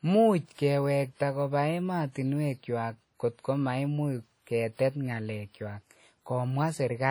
Muuch kewekta kopa emotinwekyuak kot koma imuch ketet ngalekuak komwa